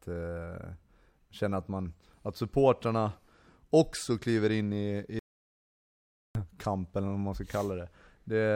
eh, känna att, man, att supportrarna också kliver in i, i kampen, eller vad man ska kalla det. det